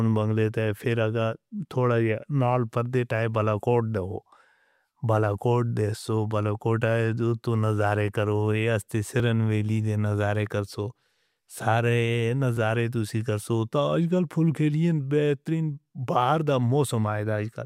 بنگلے تے پھیرہ گا تھوڑا نال پردے ٹائپ والا کوٹ دو۔ کوٹ دے سو، پردے کوٹ آیا تو نظارے کرو۔ یہ اس دی سرن ویلی دے نظارے کرو۔ سارے نظارے تسی کرو۔ تو آج کل پھول کھلی ہیں بہترین باہر دا موسم آئے دا آج کل۔